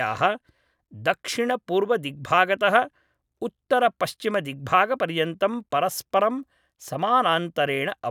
दक्षिणपूर्वदिग्भागतः उत्तरपश्चिमदिग्भागपर्यन्तं परस्परं समानान्तरेण